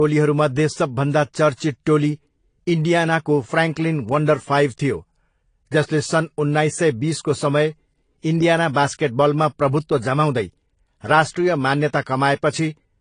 टोलीहरूमध्ये सबभन्दा चर्चित टोली इन्डियानाको फ्र्याङ्कलिन वन्डर फाइभ थियो, जसले सन् उन्नाइस सय बिसको समय इन्डियाना बास्केटबलमा प्रभुत्व जमाउँदै राष्ट्रिय मान्यता कमाएपछि